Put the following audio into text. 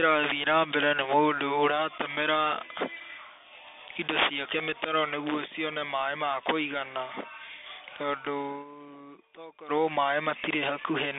kĩrathiĩ na mbere nĩ mũndũ ũratemera indo ciake mĩtaro nĩguo cione maaĩ ma kũigana, tondũ to gũkorwo maaĩ matirĩ hakuhĩ